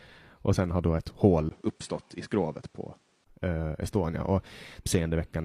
Och sen har då ett hål uppstått i skrovet på eh, Estonia. Och uppseendeväckande